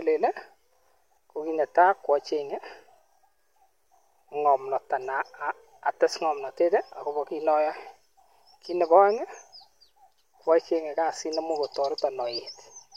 nelel ko netaa ko achenge ng'omnot anan ates ng'omnotet akobo kiit noyoe, kiit nebo oeng ocheng'e kasit nemuch kotoretin oet